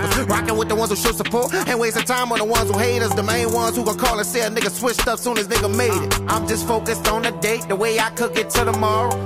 Rocking with the ones who show support. Ain't wasting time on the ones who hate us. The main ones who gon' call and say a nigga switched up soon as nigga made it. I'm just focused on the date, the way I cook it till tomorrow.